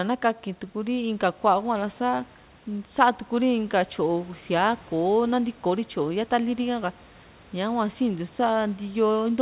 na kakituri inka kua hua ra sa saá turi inka tyoo síaa koo nantikori tyo yatali ri´ha ka ñahua sinintiu sa´a nti´yoo into